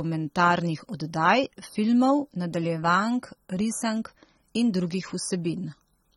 dokumentarnih oddaj, filmov, nadaljevank, risank in drugih vsebin.